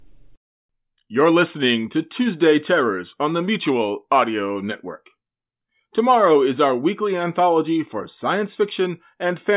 You're listening to Tuesday Terrors on the Mutual Audio Network. Tomorrow is our weekly anthology for science fiction and